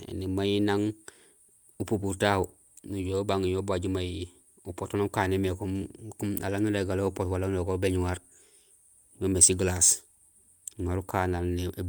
Ēni may nang pupur tahu, nujuhé ubaj yo ubang upoot wa nak ukanémé kum, alaal nurégalé upoholal ubéñuwaar, yo yoomé si glaas, nuŋar ukanaal